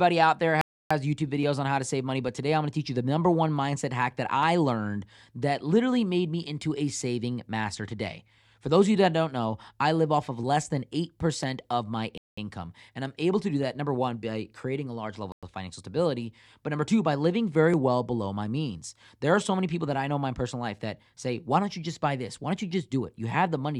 out there has YouTube videos on how to save money, but today I'm going to teach you the number one mindset hack that I learned that literally made me into a saving master today. For those of you that don't know, I live off of less than 8% of my income. And I'm able to do that, number one, by creating a large level of financial stability, but number two, by living very well below my means. There are so many people that I know in my personal life that say, why don't you just buy this? Why don't you just do it? You have the money